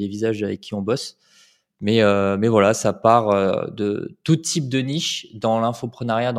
visages avec qui on bosse. Mais, euh, mais voilà, ça part euh, de tout type de niche dans l'infoprenariat, dans